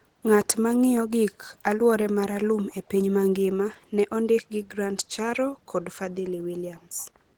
ng’at ma ng’iyo gik aluore ma ralum e piny mangima ne ondik gi Grant Charo kod Fadhili Williams.